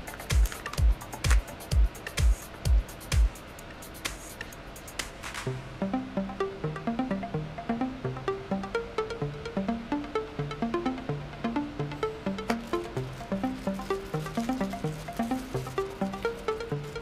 Thank you.